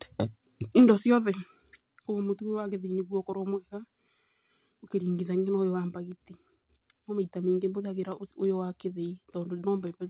indo ciothe, kwoguo mũtu wa gĩthĩi nĩguo ũkoragwo mwega ũkĩringithania na ũyũ wa mbagiti, no maita maingi maingĩ bũthagĩra ũyũ wa kĩthĩi, tondũ no mbembe